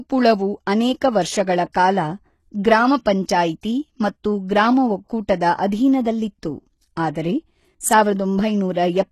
ತೊಡುಪುಳವು ಅನೇಕ ವರ್ಷಗಳ ಕಾಲ ಗ್ರಾಮ ಪಂಚಾಯತಿ ಮತ್ತು ಗ್ರಾಮ ಒಕ್ಕೂಟದ ಅಧೀನದಲ್ಲಿತ್ತು, ಆದರೆ ಸಾವಿರದ ಒಂಬೈನೂರ